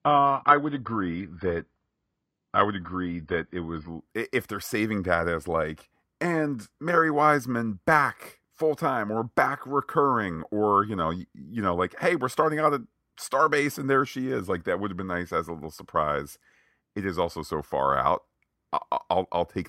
Uh, I would agree that I would agree that it was if they're saving that as like and Mary Wiseman back full time or back recurring or you know you, you know like hey we're starting out at Starbase and there she is like that would have been nice as a little surprise. It is also so far out I'll I'll take